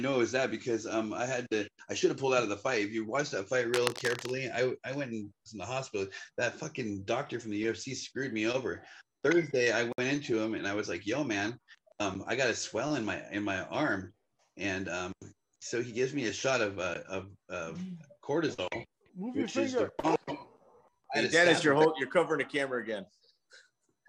know it was that because um I had to I should have pulled out of the fight. If you watched that fight real carefully, I I went in, in the hospital. That fucking doctor from the UFC screwed me over. Thursday, I went into him and I was like, "Yo, man, um, I got a swell in my in my arm," and um, so he gives me a shot of uh, of, of cortisol. Move your finger. hey, Dennis, you're hold, you're covering the camera again.